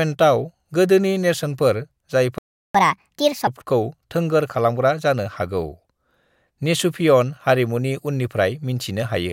"लेवेंटाव, गोदोनि नेरसोनफोर जायफोरा तीर-शफ्टखौ थोंगोर खालामग्रा जानो हागौ, नेचुफियन हारिमुनि उन्निफ्राय मिन्थिनो हायो।"